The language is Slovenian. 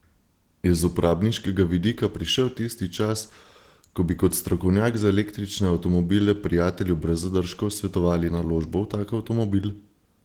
Je z uporabniškega vidika prišel tisti čas, ko bi kot strokovnjak za električne avtomobile prijatelju brez zadržkov svetovali naložbo v tak avtomobil?